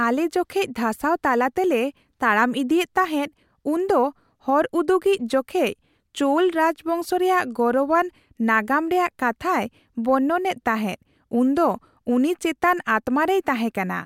ᱟᱞᱮ ᱡᱚᱠᱷᱮᱡ ᱫᱷᱟᱥᱟᱣ ᱛᱟᱞᱟ ᱛᱮᱞᱮ ᱛᱟᱲᱟᱢ ᱤᱫᱤᱭᱮᱫ ᱛᱟᱦᱮᱫ ᱩᱱ ᱫᱚ ᱦᱚᱨ ᱩᱫᱩᱜᱤᱡ ᱡᱚᱠᱷᱮᱡ ᱪᱳᱞ ᱨᱟᱡᱽ ᱵᱚᱝᱥᱚ ᱨᱮᱭᱟᱜ ᱜᱚᱨᱚᱵᱟᱱ ᱱᱟᱜᱟᱢ ᱨᱮᱭᱟᱜ ᱠᱟᱛᱷᱟᱭ ᱵᱚᱨᱱᱚᱱ ᱮᱫ ᱛᱟᱦᱮᱸ ᱩᱱ ᱫᱚ ᱩᱱᱤ ᱪᱮᱛᱟᱱ ᱟᱛᱢᱟ ᱨᱮᱭ ᱛᱟᱦᱮᱸ ᱠᱟᱱᱟ ᱾